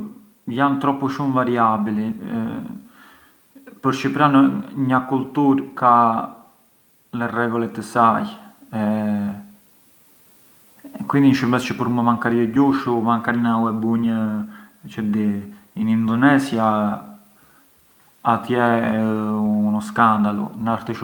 jan troppu shumë variabili përçë pran nja kultur ka le regole të saja, quindi një shurbes çë për mua ë gjushtu makari na u e bunj çë di, in Indonesia, atje ë uno scandalo na këtë